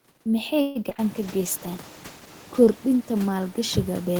Waxay gacan ka geystaan ??kordhinta maalgashiga